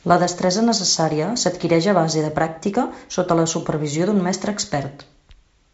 La destresa necessària s'adquireix a base de pràctica sota la supervisió d'un mestre expert.